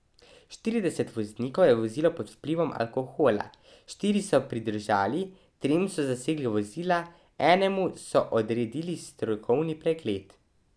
Štirideset voznikov je vozilo pod vplivom alkohola, štiri so pridržali, trem so zasegli vozila, enemu so odredili strokovni pregled.